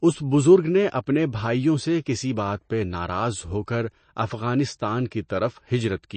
اس بزرگ نے اپنے بھاٸیوں سے کسی بات پہ ناراض ہو کر افغانستان کی طرف ہجرت کی۔